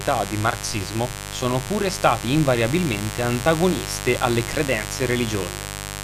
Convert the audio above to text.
di marxismo sono pure state invariabilmente antagoniste alle credenze religiose.